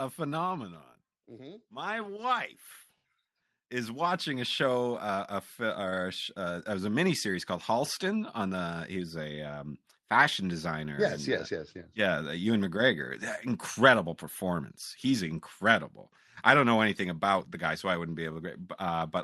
a phenomenon? Mm-hmm. My wife is watching a show, uh, a fi- or, uh, it was a mini series called Halston. On the he was a um, fashion designer. Yes, and, yes, uh, yes, yes. Yeah, the Ewan McGregor, that incredible performance. He's incredible. I don't know anything about the guy, so I wouldn't be able to. Uh, but